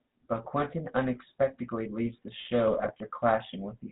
But Quentin unexpectedly leaves the show after clashing with the